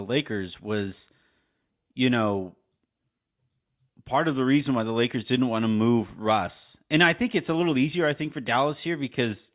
Lakers was, you know, part of the reason why the Lakers didn't want to move Russ, and I think it's a little easier, I think, for Dallas here because